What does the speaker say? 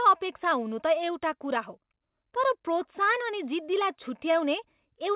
अपेक्षा हुनु त एउटा कुरा हो, तर प्रोत्साहन अनि जिद्दीलाई छुट्याउने